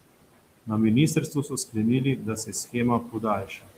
Na ministrstvu so sklenili, da se shema podaljša.